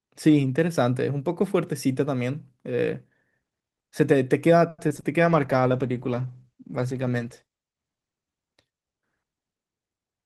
Sí, interesante, es un poco fuertecita también. eh, se te, te queda, te- se te queda marcada la película, básicamente.